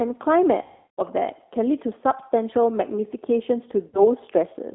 and climate of that can lead to substantial magnifications to those stresses